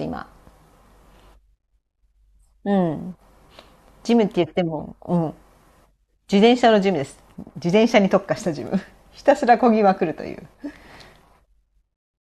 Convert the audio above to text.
今。うん。ジムって言っても、うん。自転車のジムです。自転車に特化したジム。ひたすら漕ぎまくるという。